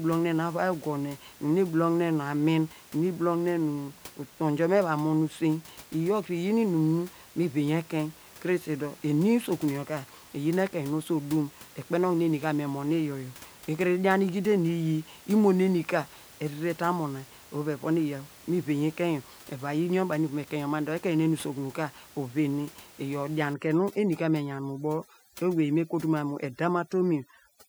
ibulognen nu avai ugwonem, inum nu ibulognen nu amin, inum nu ibulognen nu utonjo nu me va mon uswein iyor kre inyin mum nu me venye ekein kre se dor eni usokun yor ka eyin ekein nu oso odum, ikpen okunu eni ka me mon iyor yor, ikuru dian igidi eni iyi, imo neni ka erere ta mona oho vi evon iyor nu mu venye ekein yor eva yi yun baw nu ivom ekein mam dor ekein neni usokun yor ka ovene, iyor odianke nu eni ka me yan ubo ewey nu me kotu mam mu edam atom yor me